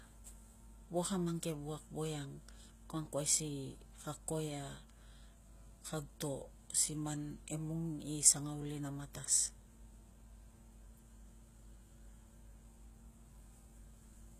wuak a mang ke wuak voiang ko angkuai si ka ko, kag to si man emung i sangauli na matas.